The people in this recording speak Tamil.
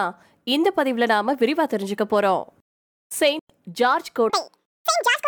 தான் இந்த பதிவில் நாம் விரிவாக தெரிஞ்சுக்க போகிறோம் செயின்ட் ஜார்ஜ் கோட்டை செயின்ட் ஜார்ஜ்